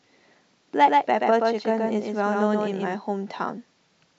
Black Pepper Chicken is well known in my hometown